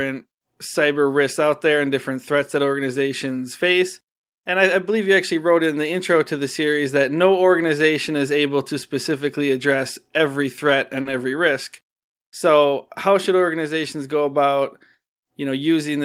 cyber risks out there and different threats that organizations face. And I, I, believe you actually wrote in the intro to the series that no organization is able to specifically address every threat and every risk. So, how should organizations go about, you know, using